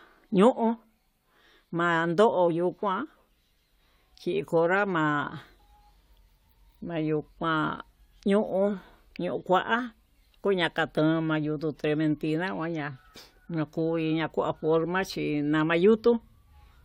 ñu'u mando yuu kuan kionra ma'a yukuan, ño'u ñuu kuá koñanra tomo yoto trementina uña'a nuu kuí ña'a kua forma chí chiñama yutu